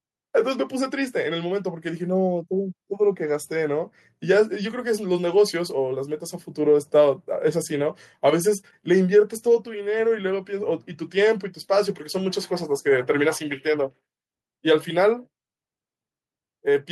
Entonces me puse triste en el momento porque dije, no, todo, todo lo que gasté, ¿no? Y ya, yo creo que es los negocios o las metas a futuro está, es así, ¿no? A veces le inviertes todo tu dinero y luego piensas, o- y tu tiempo y tu espacio, porque son muchas cosas las que terminas invirtiendo. Y al final eh,